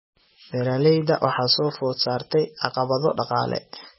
Beeralayda waxaa soo food saartay caqabado dhaqaale.